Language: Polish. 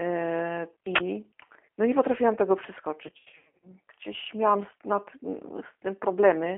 I no nie potrafiłam tego przeskoczyć. Gdzieś miałam z, nad, z tym problemy.